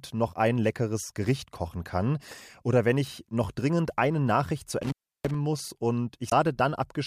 noch ein leckeres Gericht kochen kann. Oder wenn ich noch dringend eine Nachricht zu muss und ich gerade dann abgeschickt